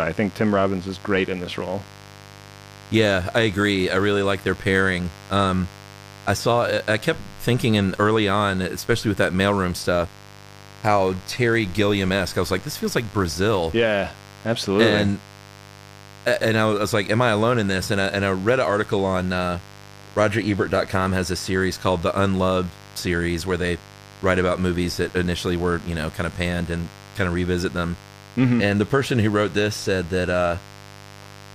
I think Tim Robbins is great in this role. Yeah, I agree. I really like their pairing. Um I saw I kept thinking in early on, especially with that mailroom stuff, how Terry Gilliam esque. I was like, this feels like Brazil. Yeah, absolutely. And and I was like, am I alone in this? And I, and I read an article on uh, RogerEbert.com has a series called the Unloved series where they write about movies that initially were you know kind of panned and kind of revisit them. Mm-hmm. And the person who wrote this said that uh,